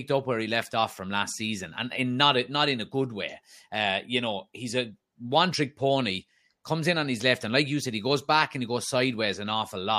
up where he left off from last season, and in not a, not in a good way. Uh, you know, he's a one trick pony. Comes in on his left, and like you said, he goes back and he goes sideways an awful lot.